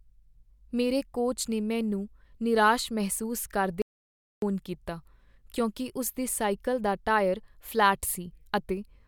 ਮੇਰੇ ਕੋਚ ਨੇ ਮੈਨੂੰ ਨਿਰਾਸ਼ ਮਹਿਸੂਸ ਕਰਦਿਆਂ ਫੋਨ ਕੀਤਾ ਕਿਉਂਕਿ ਉਸ ਦੀ ਸਾਈਕਲ ਦਾ ਟਾਇਰ ਫ਼ਲੈਟ ਸੀ ਅਤੇ